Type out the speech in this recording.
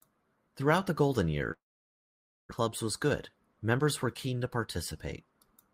Throughout the golden years clubs was good, members were keen to participate.